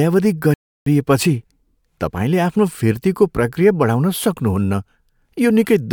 अद्यावधिक गरिएपछि, तपाईँले आफ्नो फिर्तीको प्रकिया बढाउन सक्नुहुन्न, यो निकै